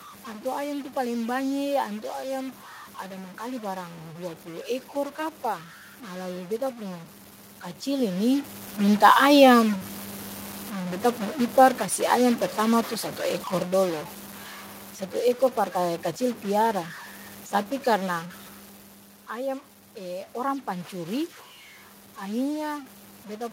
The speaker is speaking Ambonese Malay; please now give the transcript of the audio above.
antua ayam tu paleng banya'ee antua ayam, ada mangkali barang dua pulu ekor kapa, ha lalu beta pung, kacil ini, minta ayam, ha beta pung ipar kasi ayam pertama tu satu ekor dolo, satu ekor par ka e kacil piara, tapi karna, ayam orang pancuri, ahi' nya beta